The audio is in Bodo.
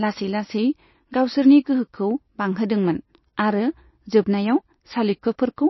लासै लासै गावसोरनि गोहोखौ बांहोदोंमोन आरो जोबनायाव चालुक्यफोरखौ